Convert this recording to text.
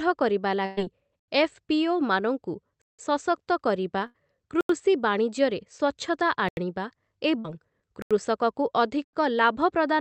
କରିବା ଲାଗି ଏଫ୍‌.ପି.ଓ.ମାନଙ୍କୁ ସଶକ୍ତ କରିବା, କୃଷି ବାଣିଜ୍ୟରେ ସ୍ଵଚ୍ଛତା ଆଣିବା ଏବଂ କୃଷକକୁ ଅଧିକ ଲାଭ ପ୍ରଦାନ